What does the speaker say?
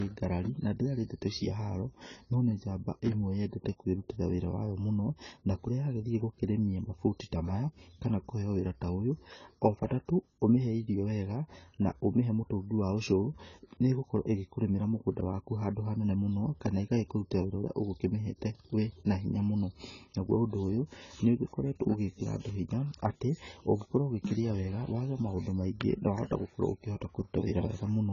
ngarari na ndĩarĩ ndeto cia haro no nĩ njamba ĩmwe yendete kwĩrutĩra wĩra wayo mũno na kũrĩa yagĩthiĩ gũkĩrĩmia mabuti ta maya kana kũheyo wĩra ta ũyũ o bata tu ũmĩhe irio wega na ũmĩhe mũtũngi wa ũcũrũ nĩgũkorwo ĩgĩkũrĩmĩra mũgũnda waku handũ hanene mũno kana ĩgagĩkũrutĩra wĩra ũrĩa ũgũkĩmĩhete na hinya mũno. Naguo ũndũ ũyũ nĩũgĩkoretwo ũgĩkĩra andũ hinya atĩ ũngĩkorwo ũkĩrĩa wega wage maũndũ maingĩ no ũhote gũkorwo ũkĩruta wĩra wega mũno